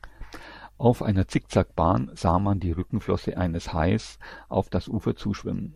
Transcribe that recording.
Auf einer Zickzack-Bahn sah man die Rückenflosse eines Hais auf das Ufer zuschwimmen.